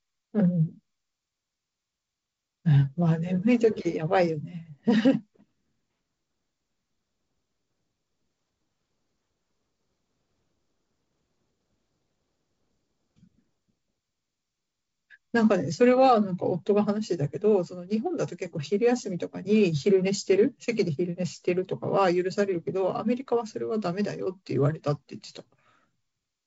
う。うん。まあ、眠い時やばいよね。なんかね、それはなんか夫が話してたけど、その日本だと結構昼休みとかに昼寝してる、席で昼寝してるとかは許されるけど、アメリカはそれはダメだよって言われたって言ってた。